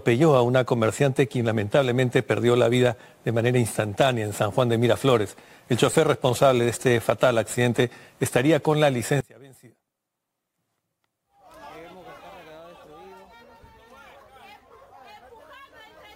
atropelló a una comerciante quien lamentablemente perdió la vida de manera instantánea en San Juan de Miraflores. El chofer responsable de este fatal accidente estaría con la licencia vencida.